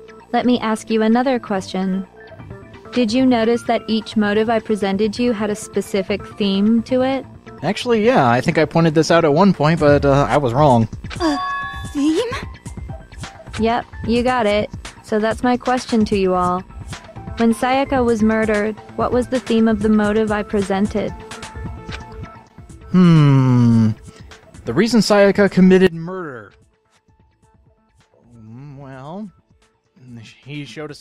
let me ask you another question. Did you notice that each motive I presented you had a specific theme to it? Actually, yeah, I think I pointed this out at one point, but uh, I was wrong. theme? Yep, you got it. So that's my question to you all. When Sayaka was murdered, what was the theme of the motive I presented? Hmm. The reason Sayaka committed murder. Hmm, well, he showed us